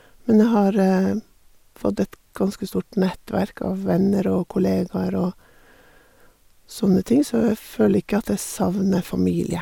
Men jeg har fått et ganske stort nettverk av venner og kollegaer og sånne ting, så jeg føler ikke at jeg savner familie.